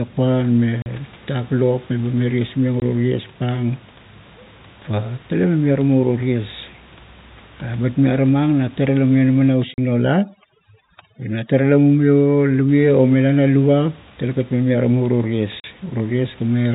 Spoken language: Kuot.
lakuan me tatak lop meba man ties-meng iro tiespang, tale me miaramo iro ties. Bat miaramang na tara la mionama na usingnualap. Na tara la mumio lavie o mela na luap, talegat me miaramo uro ties, uro tiesga maiaro,